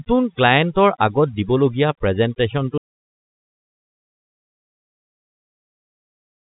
নতুন ক্লায়েণ্টৰ আগত দিবলগীয়া প্ৰেজেণ্টেশ্যনটো